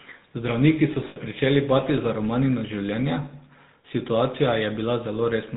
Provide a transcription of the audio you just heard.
Zdravniki so pričeli bati za Romanino življenje, situacija je bila zelo resna.